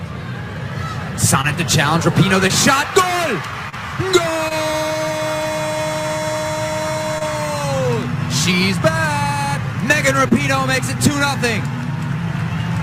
Sonnett the challenge, Rapinoe the shot, goal! Goal! She's back! Megan Rapinoe makes it 2-0.